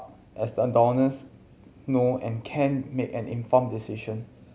as that donors know and can make an informed decision